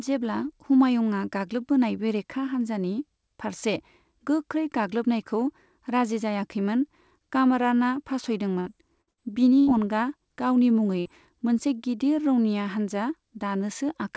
जेब्ला हुमायुंआ गाग्लोब्बोनाय बेरेखा हानजानि फारसे गोख्रै गाग्लोबनायखौ राजि जायाखैमोन कामराना फास'यदोंमोन, बिनि अनगा गावनि मुङै मोनसे गिदिर रौनिया हानजा दानोसो